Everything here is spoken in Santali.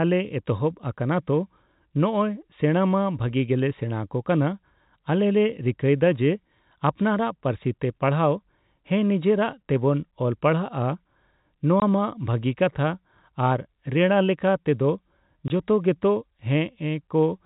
ᱦᱟᱞᱮ ᱮᱛᱚᱦᱚᱵ ᱟᱠᱟᱱᱟ ᱛᱳ ᱱᱚᱜᱼᱚᱭ ᱥᱮᱸᱲᱟ ᱢᱟ ᱵᱷᱟᱜᱤ ᱜᱮᱞᱮ ᱥᱮᱲᱟ ᱟᱠᱚ ᱠᱟᱱᱟ ᱟᱞᱮ ᱞᱮ ᱨᱤᱠᱟᱹᱭᱮᱫᱟ ᱡᱮ ᱟᱯᱱᱟᱨᱟᱜ ᱯᱟᱨᱥᱤᱛᱮ ᱯᱟᱲᱦᱟᱣ ᱦᱮᱸ ᱱᱤᱡᱮᱨᱟᱜ ᱛᱮᱵᱚᱱ ᱚᱞ ᱯᱟᱲᱦᱟᱜᱼᱟ ᱱᱚᱣᱟᱢᱟ ᱵᱷᱟᱹᱜᱤ ᱠᱟᱛᱷᱟ ᱟᱨ ᱨᱮᱲᱟ ᱞᱮᱠᱟ ᱛᱮᱫᱚ ᱡᱚᱛᱚ ᱜᱮᱛᱚ ᱦᱮᱜᱼᱮ ᱠᱚ